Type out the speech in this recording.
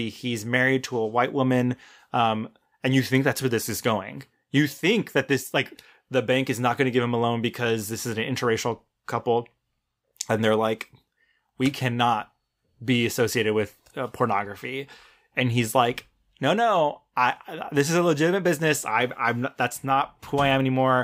he's married to a white woman um, and you think that's where this is going. You think that this like the bank is not going to give him a loan because this is an interracial couple, and they're like, we cannot be associated with uh, pornography, and he's like, no, no, I, I, this is a legitimate business. I, I'm not, that's not who I am anymore.